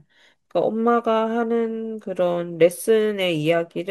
그러니까 엄마가 하는 그런 레슨의 이야기를